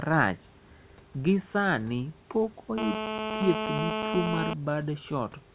marach, gisani pok oyud thieth ne tuo mar birdshot